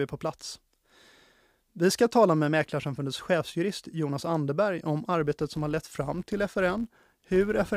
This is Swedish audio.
är på plats. Vi ska tala med Mäklarsamfundets chefsjurist Jonas Anderberg om arbetet som har lett fram till FRN, hur